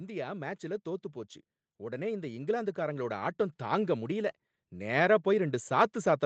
India மேட்ச்ல தோத்துப் போச்சு. உடனே இந்த இங்கிலாந்துகாரங்களோட ஆட்டம் தாங்க முடியல. நேரா போய் ரெண்டு சாத்து சாத்தலாம்